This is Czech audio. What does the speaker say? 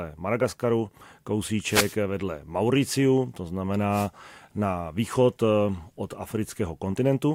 Madagaskaru, kousíček eh, vedle Mauriciu, to znamená na východ od afrického kontinentu.